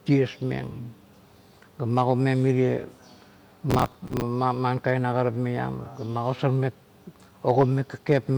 ties meng ga magomeng mirie man kain agatip maiam, ga ba ogomeng kakep me